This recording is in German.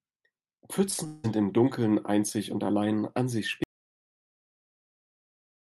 Pfützen sind im Dunkeln einzig und allein an sich spiegelnden